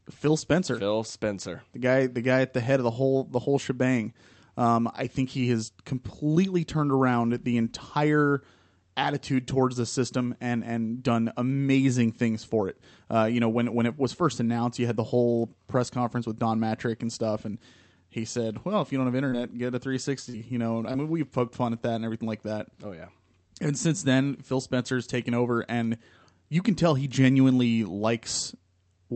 Phil Spencer. Phil Spencer, the guy the guy at the head of the whole the whole shebang. Um, I think he has completely turned around the entire attitude towards the system and and done amazing things for it. Uh, you know, when when it was first announced, you had the whole press conference with Don Mattrick and stuff, and he said, "Well, if you don't have internet, get a 360." You know, I mean, we poked fun at that and everything like that. Oh yeah. And since then, Phil Spencer's taken over, and you can tell he genuinely likes what